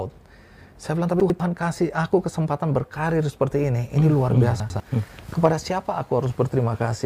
Saya bilang, tapi Tuhan kasih aku kesempatan berkarir seperti ini. Ini luar hmm. biasa. Hmm. Kepada siapa aku harus berterima kasih